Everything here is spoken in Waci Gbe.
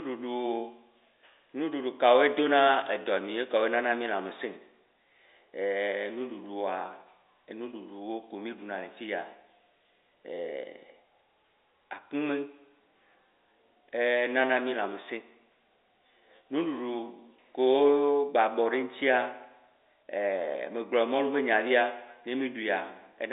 Nuɖuɖu, nuɖuɖu ka woe dona edɔ mi ekawoe nana mi lãmesĩ. Nuɖuɖua, nuɖuɖuwo kewo mi ɖu na le fiya, akumɛ, enana mi lamesĩ, nuɖuɖu lo kewo ba bɔ ɖe eŋuti, megblɔ mɔlu be nya fia, ne mi ɖuia